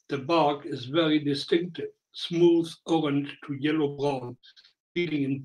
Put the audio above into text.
The bark is very distinctive, smooth orange to yellow-brown, peeling in